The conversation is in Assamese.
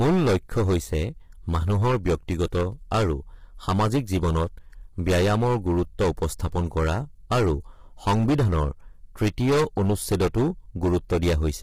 মূল লক্ষ্য হৈছে মানুহৰ ব্যক্তিগত আৰু সামাজিক জীৱনত ব্যায়ামৰ গুৰুত্ব উপস্থাপন কৰা আৰু সংবিধানৰ তৃতীয় অনুচ্ছেদতো গুৰুত্ব দিয়া হৈছে।